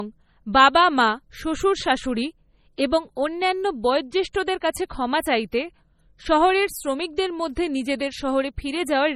বাবা মা, শ্বশুর শাশুড়ি এবং অন্যান্য বয়োজ্যেষ্ঠ্যদের কাছে ক্ষমা চাইতে শহরের শ্রমিকদের মধ্যে নিজেদের শহরে ফিরে যাওয়ার